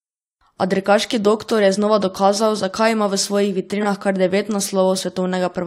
A dirkaški doktor je znova dokazal, zakaj ima v svojih vitrinah kar devet naslovov svetovnega